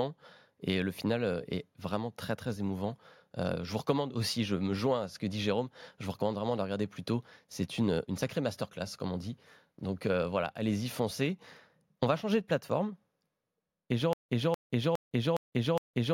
Et le final euh, est vraiment très très émouvant. je vous recommande aussi, je me joins à ce que dit Jérôme, je vous recommande vraiment de regarder plus tôt. C'est une, une sacrée masterclass, comme on dit. Donc voilà, allez-y, foncez. On va changer de plateforme et genre